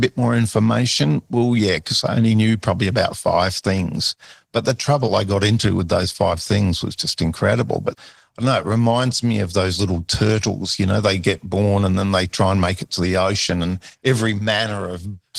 bit more information? Well, yeah, because I only knew probably about five things. But the trouble I got into with those five things was just incredible. But I don't know, it reminds me of those little turtles, you know, they get born and then they try and make it to the ocean and every manner of